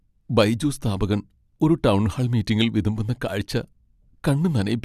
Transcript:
ബൈജൂസ് സ്ഥാപകൻ ഒരു ടൗൺഹാൾ മീറ്റിംഗിൽ വിതുമ്പുന്ന കാഴ്ച്ച കണ്ണ്